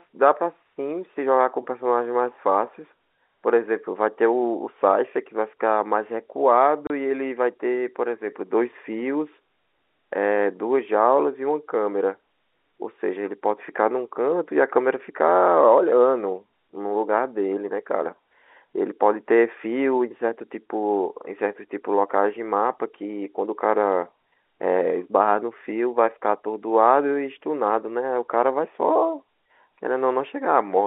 dá pra sim se jogar com personagens mais fáceis. Por exemplo, vai ter o, o Cypher que vai ficar mais recuado e ele vai ter, por exemplo, dois fios, eh, duas jaulas e uma câmera. Ou seja, ele pode ficar num canto e a câmera ficar olhando no lugar dele, né, cara? Ele pode ter fio em certo tipo, em certo tipo locais de mapa que quando o cara eh, esbarrar no fio vai ficar atordoado e stunado, né? O cara vai só. Querendo ou não chegar à morte,